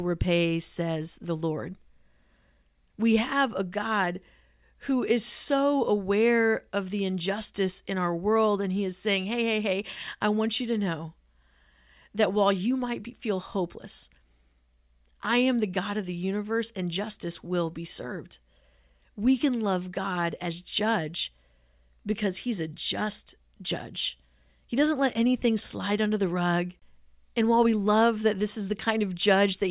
repay, says the Lord. We have a God who is so aware of the injustice in our world, and he is saying, Hey, hey, hey, I want you to know that while you might be, feel hopeless, I am the God of the universe, and justice will be served. We can love God as judge because he's a just judge. He doesn't let anything slide under the rug. And while we love that this is the kind of judge that